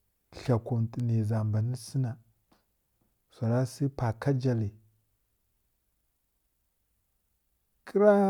ha konti hə za mbani si ha wsa ra si pa ka jali